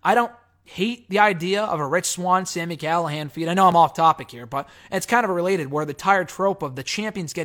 I don't hate the idea of a Rich Swann, Sami Callihan feud. I know I'm off topic here, but it's kind of related where the tired trope of the champions getting